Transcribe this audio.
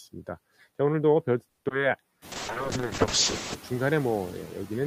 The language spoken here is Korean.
있습니다. 자, 오늘도 별도의 아나운서 멘트 없이 예, 중간에 뭐 예, 여기는